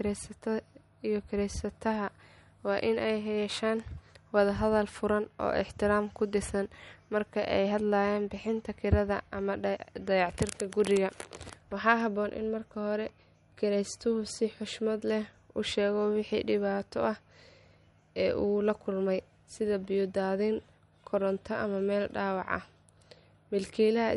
iyo kireystaha waa in ay yeeshaan wada hadal furan oo ixtiraam ku dhisan marka ay ka hadlayaan bixinta kirada ama dayactirka guriga. Waxaa habboon in marka hore kireystuhu si xushmad leh u sheego wixii dhibaato ah ee uu la kulmay sida biyo daadin, koronto ama meel dhaawac ah. Milkiilaha